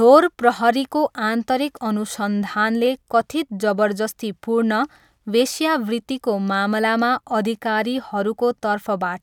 भ्लोर प्रहरीको आन्तरिक अनुसन्धानले कथित् जबरजस्तीपूर्ण वेश्यावृत्तिको मामलामा अधिकारीहरूको तर्फबाट